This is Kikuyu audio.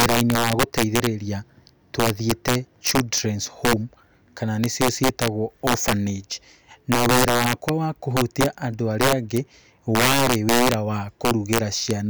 wĩra-inĩ wa gũteithĩrĩria , twa thiĩte Children´s home, kana nĩcio ciĩtagwo Opharnage, na wĩra wakwa wakũhutia arĩa angĩ warĩ wĩra wa kũrugĩra ciana